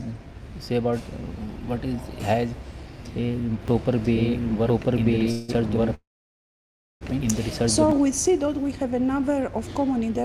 say about uh, what is has a proper way work in the research development so we see that we have a number of common